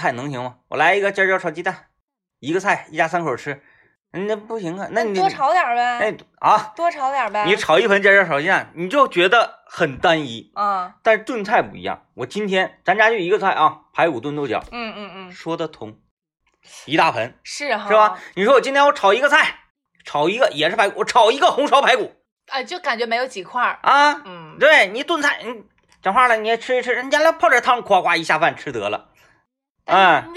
菜能行吗？我来一个尖椒炒鸡蛋，一个菜，一家三口吃，那不行啊，那你多炒点呗，那啊，多炒点呗，你炒一盆尖椒炒鸡蛋，你就觉得很单一啊。但是炖菜不一样，我今天咱家就一个菜啊，排骨炖豆角，嗯嗯嗯，说得通，一大盆是是吧？你说我今天我炒一个菜，炒一个也是排骨，我炒一个红烧排骨，哎，就感觉没有几块啊，嗯，对你炖菜，嗯。讲话了，你也吃一吃，人家来泡点汤，夸夸一下饭吃得了。嗯，你